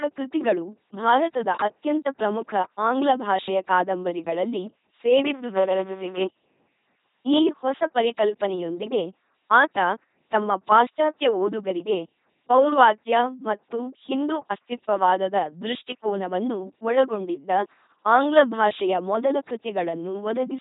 ಕೃತಿಗಳು ಭಾರತದ ಅತ್ಯಂತ ಪ್ರಮುಖ ಆಂಗ್ಲ ಭಾಷೆಯ ಕಾದಂಬರಿಗಳಲ್ಲಿ ಸೇರಿದ್ದುದರ ಜೊತೆಗೆ, ಈ ಹೊಸ ಪರಿಕಲ್ಪನೆಯೊಂದಿಗೆ, ಆತ ತಮ್ಮ ಪಾಶ್ಚಾತ್ಯ ಓದುಗರಿಗೆ ಪೌರ್ವಾತ್ಯ ಮತ್ತು ಹಿಂದೂ ಅಸ್ತಿತ್ವವಾದದ ದೃಷ್ಟಿಕೋನವನ್ನು ಒಳಗೊಂಡಿದ್ದ ಆಂಗ್ಲಭಾಷೆಯ ಮೊದಲ ಕೃತಿಗಳನ್ನು